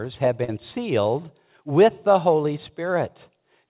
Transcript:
have been sealed with the Holy Spirit.